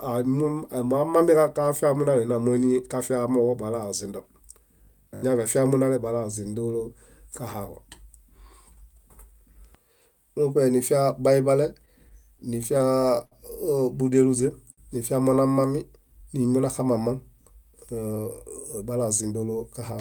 amu- moamamiġafiamunale namoiniġafiamooġo balaozindo. Añaḃaifiamunale bala ózindolo kahaaġo. Muṗe nifia baiḃale, nifiaa búdialuźe, nifiamonamami niminaxamamaŋ, áa- bala ózindolo kahaaġo.